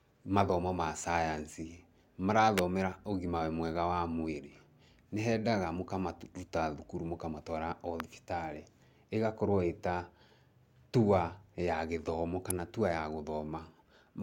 mathomo ma cayanci, marathomera ũgima mwega wa mwĩrĩ, nĩ hendaga mũkamaruta thukuru mũkamatwara o thibitarĩ, ĩgakorwo ĩta tour ya gĩthomo kana tour ya gũthoma,